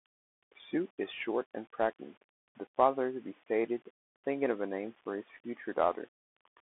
"Sue is short and pregnant", the father-to-be stated, thinking of a name for his future daughter.